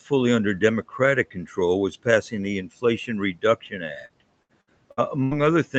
fully under Democratic control, was passing the Inflation Reduction Act. Uh, among other